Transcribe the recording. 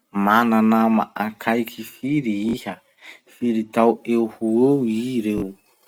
Mana nama akaiky firy iha? Firy tao eo ho eo ireo?